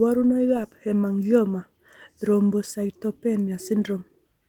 kabarunoikab Hemangioma thrombocytopenia Syndrome?